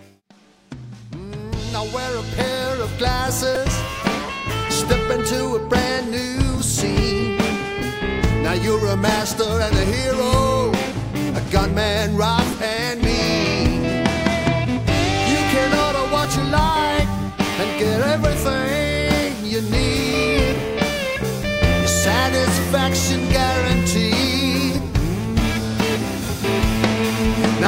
Mm, now wear a pair glasses, step into a brand new scene. Now you're a master and a hero, a gunman, rock and me. You can order what you like and get everything you need. Your satisfaction guaranteed.